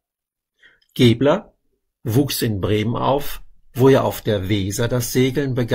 Gäbler wuchs in Bremen auf, wo er auf der Weser das Segeln